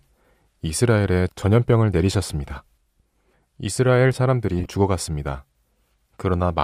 이스라엘에 전염병을 내리셨습니다. 이스라엘 사람들이 죽어갔습니다. 그러나